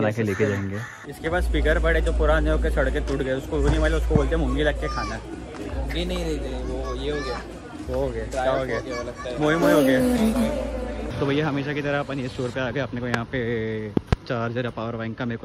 आके लेके जाएंगे इसके पास स्पीकर पड़े जो तो पुराने होकर सड़के टूट गए उसको नहीं वाले उसको बोलते हैं मूंगी लग के खाना ये नहीं देते वो ये हो गया वो हो गया क्या हो गया मोए मोए हो गया तो भैया हमेशा की तरह अपन ये स्टोर पे आ गए अपने को यहाँ पे चार्जर या पावर बैंक का मेरे को